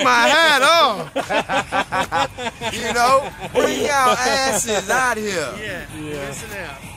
my hat off. you know, bring y'all asses out here. Yeah. yeah. Listen out.